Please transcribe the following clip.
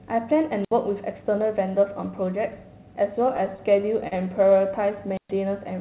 I plan and work with external vendors on projects as well as schedule and prioritise maintenance and